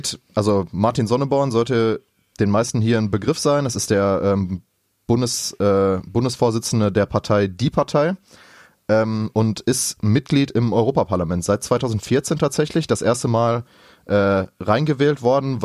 geht, also Martin Sonneborn sollte den meisten hier ein Begriff sein. Es ist der ähm, Bundes, äh, Bundesvorsitzende der Partei Die Partei ähm, und ist Mitglied im Europaparlament seit 2014 tatsächlich. Das erste Mal äh, reingewählt worden,